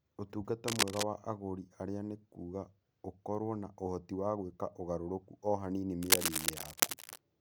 Ũtungata mwega wa agũri arĩa nĩ kuuga ũkorũo na ũhoti wa gwĩka ũgarũrũku o hanini mĩario-inĩ yaku.